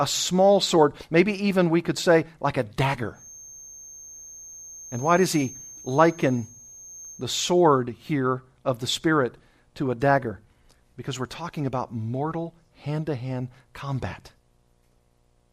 a small sword, maybe even we could say like a dagger. And why does he liken the sword here of the Spirit to a dagger? Because we're talking about mortal hand to hand combat.